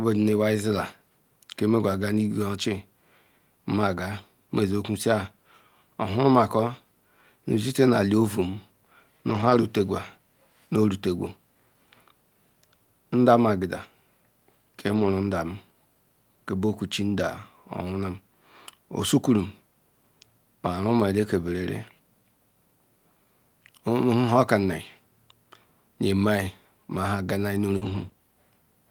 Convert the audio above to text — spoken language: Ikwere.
Ogbabedui nu ewai zila ke ma gaga na ezie ochi nmozie kwusie ohuru makor eli ovu nu nha rutogloa na orutogwum ndam agida ke muru ndem ke bokwu chinde onwuram zukwurum ma ruma eleke berere oweru nka okanaim nyemaim nhaganai nu ruhu